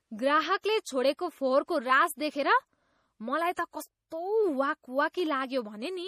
ग्राहकले छोडेको फोहोरको रास देखेर मलाई त कस्तो वाक् वाकी लाग्यो भने नि।